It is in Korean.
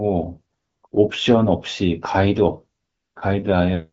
하고, 옵션 없이, 가이드, 없- 가이드 아예